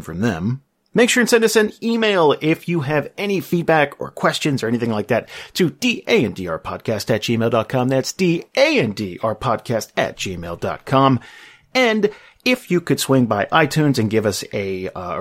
from them. Make sure and send us an email if you have any feedback or questions or anything like that to dandrpodcast at gmail.com. That's dandrpodcast at gmail.com. And if you could swing by iTunes and give us a, uh,